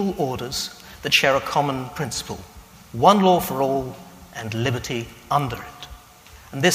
orders that share a common principle one law for all and liberty under it. And